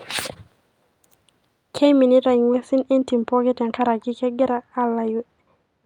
keiminita ingwesin entim pooki tenkaraki kengira alayu